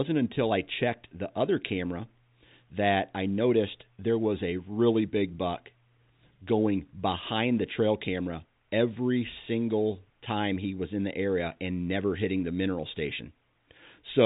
wasn't until I checked the other camera that I noticed there was a really big buck going behind the trail camera every single time he was in the area and never hitting the mineral station.